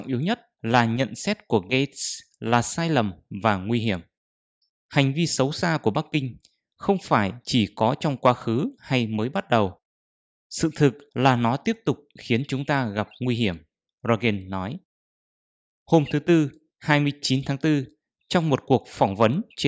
yếu nhất là nhận xét của Gates là sai lầm và nguy hiểm. Hành vi xấu xa của Bắc Kinh không phải chỉ có trong quá khứ hay mới bắt đầu. Sự thực là nó tiếp tục khiến chúng ta gặp nguy hiểm, Rogan nói. Hôm thứ Tư, 29 tháng 4, trong một cuộc phỏng vấn